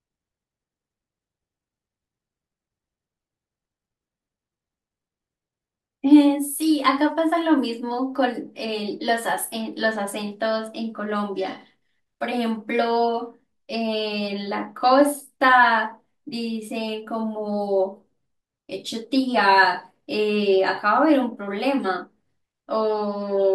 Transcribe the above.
Eh, Sí, acá pasa lo mismo con eh, los, ac- los acentos en Colombia. Por ejemplo, en la costa dicen como, hecho tía, eh, acaba de haber un problema. O,